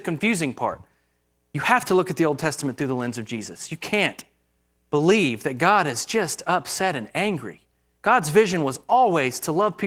confusing part. You have to look at the Old Testament through the lens of Jesus. You can't believe that God is just upset and angry. God's vision was always to love